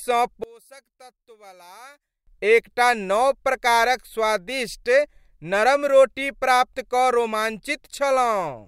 पोषक तत्ववला एकटा नव प्रकारक स्वादिष्ट नरम रोटी प्राप्त कऽ रोमांचित छलहुँ।